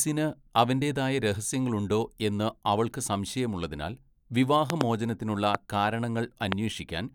വിസിന് അവന്റേതായ രഹസ്യങ്ങളുണ്ടോ എന്ന് അവൾക്ക് സംശയമുള്ളതിനാൽ വിവാഹമോചനത്തിനുള്ള കാരണങ്ങൾ അന്വേഷിക്കാൻ